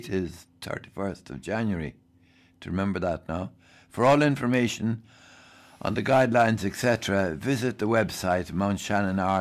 is 31st of January. To remember that now. For all information on the guidelines, etc., visit the website